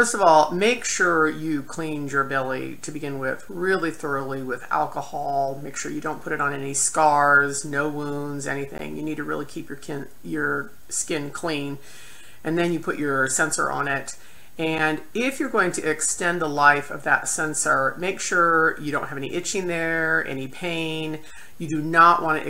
First of all, make sure you cleaned your belly to begin with really thoroughly with alcohol. Make sure you don't put it on any scars, no wounds, anything. You need to really keep your, kin, your skin clean. And then you put your sensor on it. And if you're going to extend the life of that sensor, make sure you don't have any itching there, any pain. You do not want to